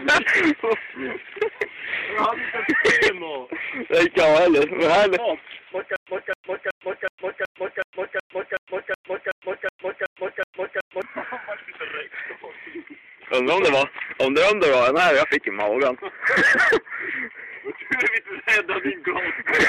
ens filmer. Inte jag heller. Men han... Man Undrar om det var, undrar om det var den här jag fick i magen. Tur vi inte räddade din gång.